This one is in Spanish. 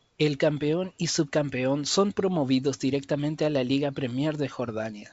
El campeón y subcampeón son promovidos directamente a la Liga Premier de Jordania.